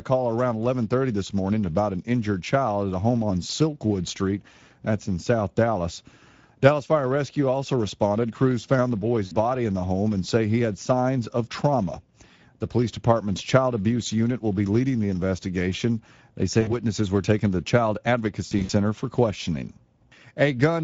call around 11:30 this morning about an injured child at a home on Silkwood Street. That's in South Dallas. Dallas Fire Rescue also responded. Crews found the boy's body in the home and say he had signs of trauma. The police department's child abuse unit will be leading the investigation. They say witnesses were taken to the Child Advocacy Center for questioning. A gun